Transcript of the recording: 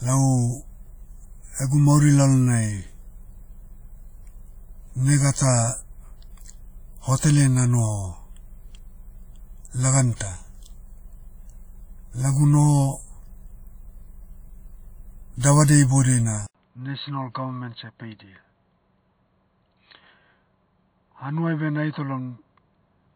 Lau, egu mauri lalonai, nega ta, hoteleai nanoho, lagan ta. Lagu noho, davadia iboudiai na, national government seh peidia. Hanuai beh na hitolom,